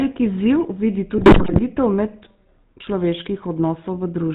izziv vidi tudi ureditev medčloveških odnosov v